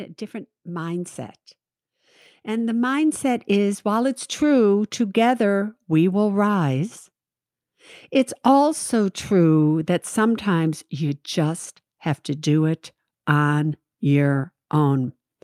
of different mindset. And the mindset is while it's true, together we will rise, it's also true that sometimes you just have to do it on your own.